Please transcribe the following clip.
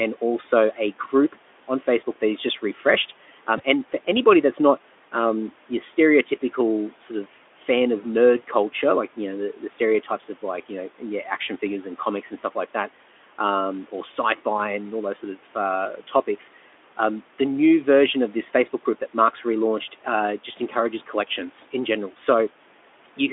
and also a group on Facebook that is just refreshed. Um, and for anybody that's not um, your stereotypical sort of fan of nerd culture, like you know the, the, stereotypes of like you know yeah action figures and comics and stuff like that, um, or sci-fi and all those sort of uh, topics. Um, the new version of this Facebook group that Mark's relaunched uh, just encourages collections in general. So you